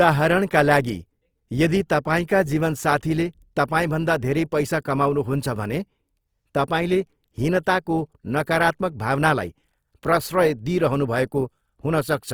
उदाहरणका लागि, यदि तपाईँका जीवनसाथीले तपाईँभन्दा धेरै पैसा कमाउनुहुन्छ भने तपाईँले हीनताको नकारात्मक भावनालाई प्रश्रय दिइरहनु भएको हुन सक्छ।